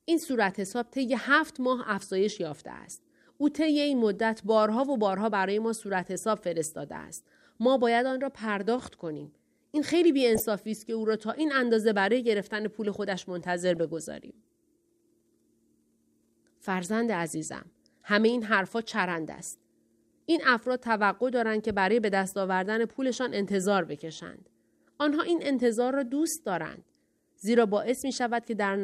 این صورت حساب طی هفت ماه افزایش یافته است او طی این مدت بارها و بارها برای ما صورت حساب فرستاده است ما باید آن را پرداخت کنیم این خیلی بیانصافی است که او را تا این اندازه برای گرفتن پول خودش منتظر بگذاریم فرزند عزیزم همه این حرفها چرند است این افراد توقع دارند که برای به دست آوردن پولشان انتظار بکشند. آنها این انتظار را دوست دارند. زیرا باعث می شود که در